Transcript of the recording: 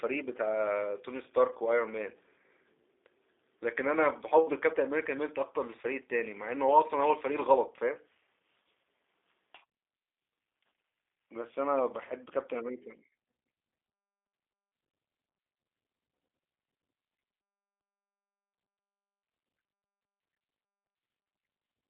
الفريق بتاع توني ستارك وايرون مان لكن انا بحب الكابتن امريكا ميلت اكتر للفريق التاني مع انه هو اصلا هو الفريق الغلط فاهم بس انا بحب كابتن امريكا